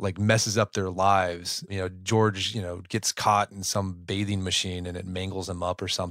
like messes up their lives. You know, George, you know, gets caught in some bathing machine and it mangles him up or